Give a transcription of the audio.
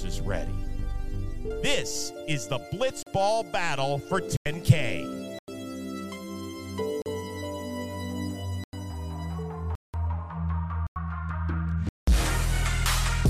is ready. This is the Blitzball Battle for 10K.